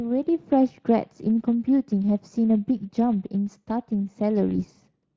already fresh grads in computing have seen a big jump in starting salaries